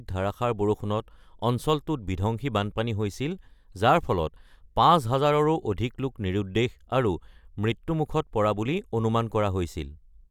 ধাৰাসাৰ বৰষুণত অঞ্চলটোত বিধ্বংসী বানপানী হৈছিল, যাৰ ফলত ৫০০০ৰো অধিক লোক নিৰুদ্দেশ আৰু মৃত্যুমুখত পৰা বুলি অনুমান কৰা হৈছিল।